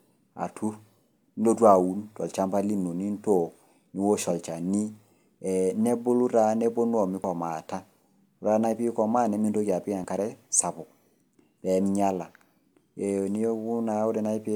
aun tolchamba lino nintook niosh olchani nebulu taa newuonu omeikomoata. Ore taa nai pee eikomaa nimintoki apik enkare sapuk, pee meinyala. Neaku taa naaji